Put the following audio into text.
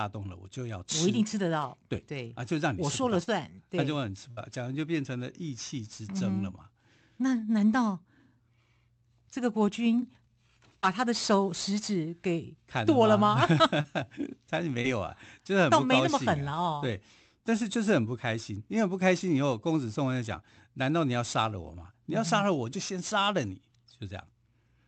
动了，我就要吃。我一定吃得到。对对啊，就让你我说了算，他就让你吃不到，讲完就变成了意气之争了嘛。那难道这个国君？把他的手食指给剁了吗？他也没有啊，就是倒没那么狠了哦。对，但是就是很不开心，因为不开心以后，公子松就讲，难道你要杀了我吗？你要杀了我就先杀了你，就这样，